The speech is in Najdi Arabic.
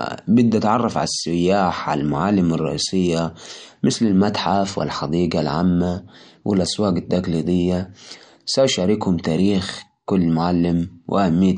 أول شي بنأخذكم على السوق الشعبي تشوفون الحرف اليدوية والأكلات الشعبية بعدين نروح لقلعة المدينة القديمة